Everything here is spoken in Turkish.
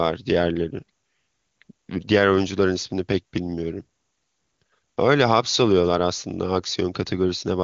var diğerleri. Diğer oyuncuların ismini pek bilmiyorum. Öyle hapsoluyorlar aslında. Aksiyon kategorisine